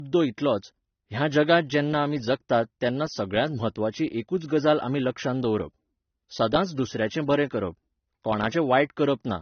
मुद्दो इतलोच, ह्या जगांत जेन्ना आमी जगतात तेन्ना सगळ्यांत म्हत्वाची एकूच गजाल आमी लक्षांत दवरप. सदांच दुसऱ्याचें बरें करप. कोणाचें वायट करप ना.